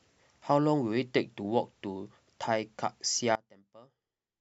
how long will it take to walk to Tai Kak Seah Temple